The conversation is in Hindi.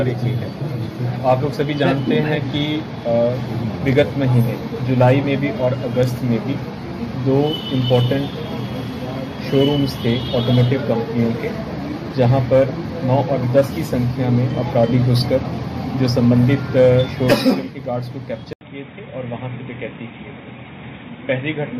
की है आप लोग सभी जानते हैं कि विगत महीने जुलाई में भी और अगस्त में भी दो इम्पोर्टेंट शोरूम्स थे ऑटोमोटिव कंपनियों के जहां पर नौ और दस की संख्या में अपराधी घुसकर जो संबंधित शोरूम के गार्ड्स को कैप्चर किए थे और वहां से डकैती किए थे पहली घटना